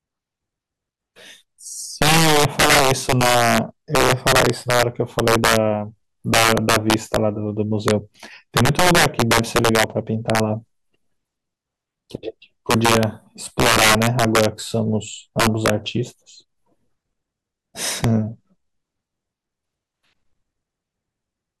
Sim, eu ia falar isso na, eu ia falar isso na hora que eu falei da, da, da vista lá do, do museu. Tem muito lugar que deve ser legal para pintar lá, que a gente podia explorar, né? Agora que somos ambos artistas.